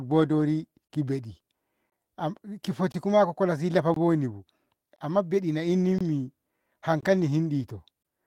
bodori ki ɓeɗi am ki hoti kuma kolashi lafa bonibu amma na ɓeɗi innimi hankalni hinɗiti